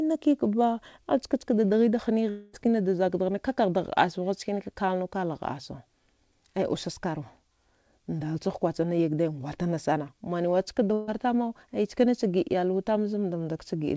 ki ba, acka da dighe da haya, ski da zka dra ne, a sugha cena klana kla hdasa, ai ussa sakaruwa da he kha kwatsa yigdaya kwata na sani maniwe caka da kwara tama enekena ca gida iyalwa ce